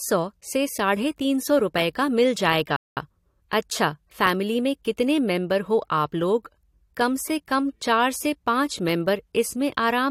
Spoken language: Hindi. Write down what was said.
सौ से साढ़े तीन सौ रुपये का मिल जाएगा, अच्छा फ़ैमिली में कितने मेम्बर हो आप लोग, कम से कम चार से पाँच मेम्बर इसमें आराम